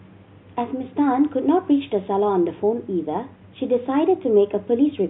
as Miss Tan could not reach the seller on the phone either she decided to make a police